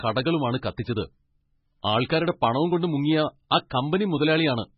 കടകളും ആണ് കത്തിച്ചത്, ആൾക്കാരുടെ പണവുംകൊണ്ട് മുങ്ങിയ ആ കമ്പനി മുതലാളിയാണ്